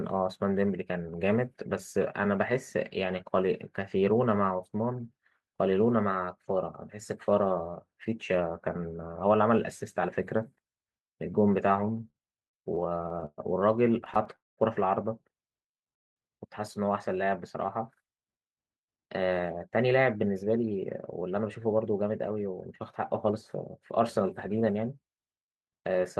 اه عثمان ديمبلي كان جامد بس انا بحس يعني قلي- كثيرون مع عثمان قليلون مع كفارة أنا بحس كفارة فيتشا كان هو اللي عمل الاسيست على فكرة الجون بتاعهم و- والراجل حط كرة في العارضة كنت حاسس ان هو احسن لاعب بصراحة آه، تاني لاعب بالنسبة لي واللي انا بشوفه برضو جامد قوي ومش واخد حقه خالص في في ارسنال تحديدا يعني آه